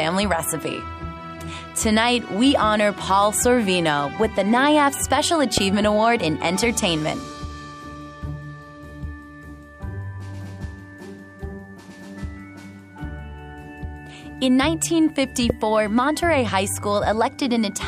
family recipe. Tonight, we honor Paul Sorvino with the NIAF Special Achievement Award in Entertainment. In 1954, Monterey High School elected an